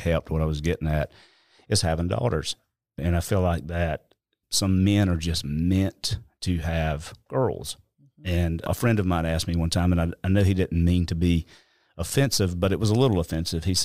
helped, what I was getting at, is having daughters, and I feel like that some men are just meant to have girls. Mm-hmm. And a friend of mine asked me one time, and I, I know he didn't mean to be offensive, but it was a little offensive. He